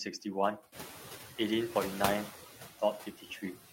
sixty one eighteen forty nine dot fifty three